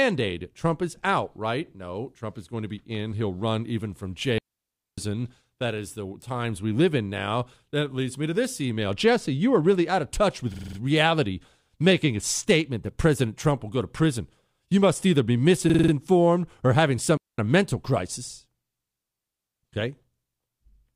aid. Trump is out, right? No, Trump is going to be in. He'll run even from jail prison. That is the times we live in now. That leads me to this email Jesse, you are really out of touch with reality, making a statement that President Trump will go to prison. You must either be misinformed or having some of mental crisis. Okay?